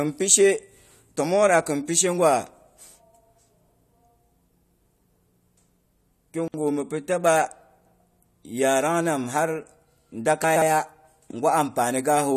pishe tomongyer a kin pishegwa, kigu mi pi taba yarang nam, har dakaya gwa ampani gasawu